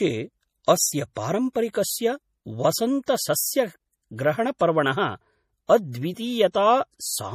अस्य पारम्परिकस्य वसन्तसस्यग्रहणपर्वणः अद्वितीयता